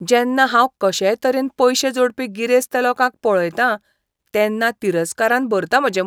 जेन्ना हांव कशेय तरेन पयशे जोडपी गिरेस्त लोकांक पळयतां तेन्ना तिरस्कारान भरता म्हजें